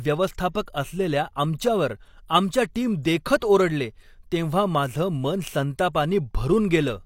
व्यवस्थापक असलेल्या आमच्यावर आमच्या टीमदेखत ओरडले तेव्हा माझं मन संतापानी भरून गेलं.